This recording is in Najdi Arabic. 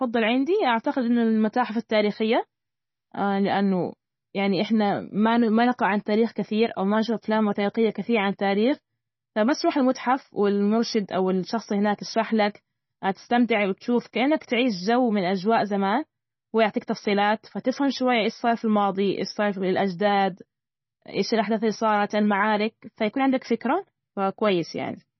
المفضل عندي، أعتقد إن المتاحف التاريخية لأنه يعني إحنا ما ن- ما نقرأ عن التاريخ كثير أو ما نشوف أفلام وثائقية كثيرة عن التاريخ، فمسرح المتحف والمرشد أو الشخص هناك يشرحلك هتستمتع وتشوف كأنك تعيش جو من أجواء زمان ويعطيك تفصيلات، فتفهم شوية إيش صار فى الماضي إيش صار بالأجداد، إيش الأحداث اللي صارت، المعارك، فيكون عندك فكرة فكويس يعني.